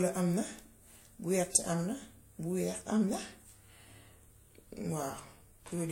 bula am na, bu wert am na, bu weex am na waaw yooy